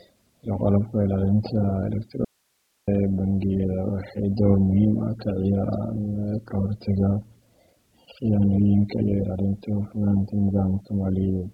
iyo qalabka ilaalinta elektaroonigga ee bangiyada waxay door muhiim ah ka ciyaaraan ka hortagga khiyaanooyinka iyo ilaalinta hufnaanta nidaamka maaliyadeed.